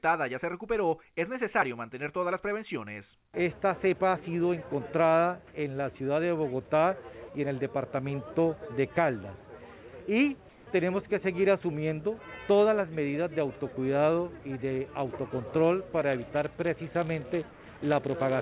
afectada ya se recuperó, es necesario mantener todas las prevenciones. Esta cepa ha sido encontrada en la ciudad de Bogotá y en el departamento de Caldas. Y tenemos que seguir asumiendo todas las medidas de autocuidado y de autocontrol para evitar precisamente la propagación